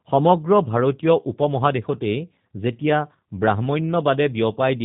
সমগ্ৰ ভাৰতীয় উপমহাদেশতেই যেতিয়া ব্ৰাহ্ম্যণ্যবাদে বিয়পাই